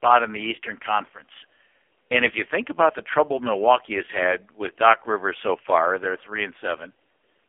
spot in the Eastern Conference. And if you think about the trouble Milwaukee has had with Doc Rivers so far, they're three and seven.